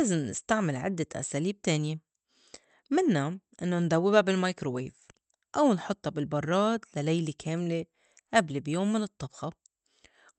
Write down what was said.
نستعمل عدّة أساليب تانية مِنّا إنّو ندوبا بال مايكرو وايف أو نحطّا بالبرّاد لا ليلة كاملة أبل بيوم من الطّبخة،